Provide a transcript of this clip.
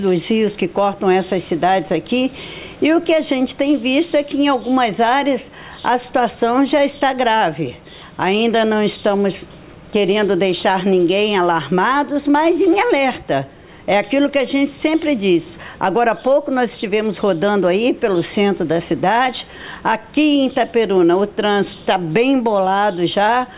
dos rios que cortam essas cidades aqui. E o que a gente tem visto é que em algumas áreas a situação já está grave. Ainda não estamos querendo deixar ninguém alarmados, mas em alerta é aquilo que a gente sempre diz. Agora há pouco nós estivemos rodando aí pelo centro da cidade. Aqui em Itaperuna o trânsito está bem embolado já,